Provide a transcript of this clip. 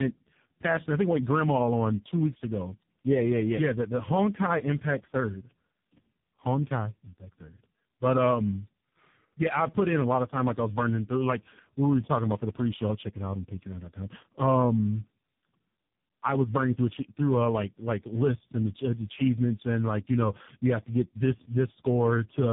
past. I think went Grim all on two weeks ago. Yeah, yeah, yeah. Yeah, the, the Honkai Impact Third, Honkai Impact Third, but um. Yeah, I put in a lot of time, like I was burning through, like we were talking about for the pre-show. Check it out on Patreon.com. Um, I was burning through through uh, like like lists and achievements and like you know you have to get this this score to